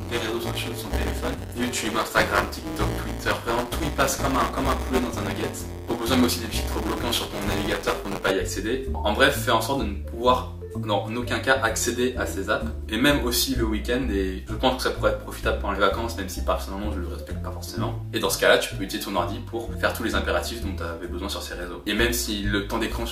les réseaux sociaux de son téléphone. YouTube, Instagram, TikTok, Twitter, vraiment tout y passe comme un, comme un poulet dans un nugget. Au besoin, mais aussi des filtres bloquants sur ton navigateur pour ne pas y accéder. En bref, fais en sorte de ne pouvoir dans aucun cas accéder à ces apps, et même aussi le week-end, et je pense que ça pourrait être profitable pendant les vacances, même si personnellement je le respecte pas forcément. Et dans ce cas-là, tu peux utiliser ton ordi pour faire tous les impératifs dont tu avais besoin sur ces réseaux. Et même si le temps d'écran sur